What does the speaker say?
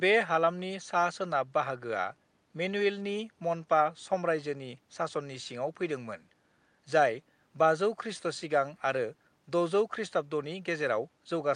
"बे हालामनि सा-सोनाब बाहागोआ मेनुवेलनि म'न्पा साम्रायजोनि सासननि सिङाव फैदोंमोन, जाय 500 खृष्ट सिगां आरो 600 खृष्टाब्दनि गेजेराव